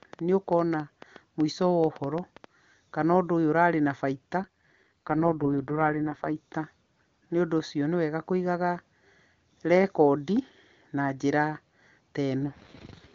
nĩ ũkona mũico wa ũhoro, kana ũndũ ũyũ ũrarĩ na baita, kana ũndũ ũyũ ndũrarĩ na baita. Nĩ ũndũ ũcio nĩ wega kũigaga rekondi na njĩra ta ĩno.